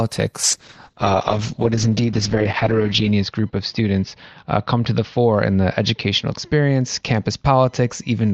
politics uh, of what is indeed this very heterogeneous group of students uh, come to the fore in the educational experience, campus politics, even